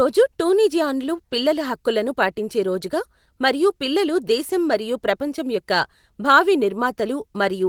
రోజు టూనిజియాన్లు పిల్లల హక్కులను పాటించే రోజుగా మరియు పిల్లలు దేశం మరియు ప్రపంచం యొక్క భావి నిర్మాతలు మరియు